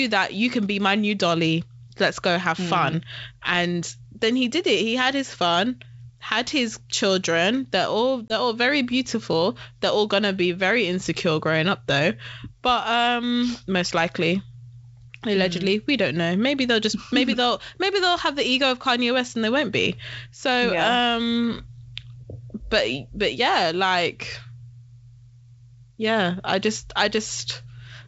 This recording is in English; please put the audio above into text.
that. You can be my new dolly. Let's go have hmm. fun. And then he did it. He had his fun, had his children. They're all they're all very beautiful. They're all gonna be very insecure growing up though. But um most likely allegedly mm. we don't know maybe they'll just maybe they'll maybe they'll have the ego of kanye west and they won't be so yeah. um but but yeah like yeah, I just, I just,